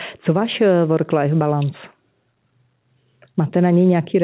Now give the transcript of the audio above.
Co váš eh, work-life balance? Máte na něj nějaký